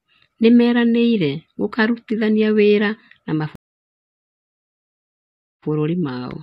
Nĩmeranĩire gũkarutithania wĩra na mabũrũri mau